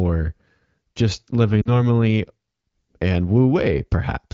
or just living normally and wu wei, perhaps.